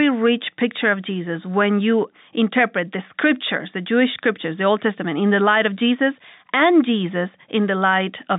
rich picture of Jesus when when you interpret the scriptures, the Jewish scriptures, the Old Testament, in the light of Jesus and Jesus in the light of